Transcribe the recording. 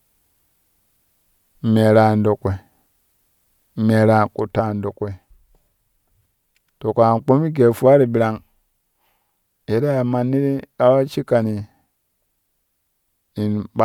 meeran ti kwi meera kuttaan ti kwi ti ku an kpumu geefuwati biranh ye ta ya manni kawe shikkanii in